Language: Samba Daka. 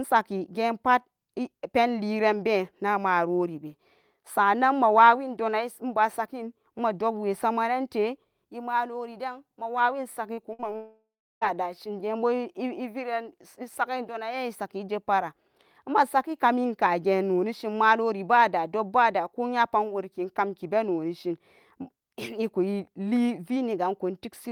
isaki gepat penliranbe namaroribe, sa'anan mawowin donan basakin madobwe samamante imaloridan mawawin sagakun ma gadasin gebo ibirén donan isakije paran masaki kamin kage nonishin marori bada dobbada ko nyapat iwurki kamki bomonisin, ekuli viniga ikun tigsira